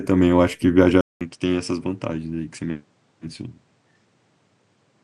também. Eu acho que viajar junto tem essas vantagens aí que você men- mencionou.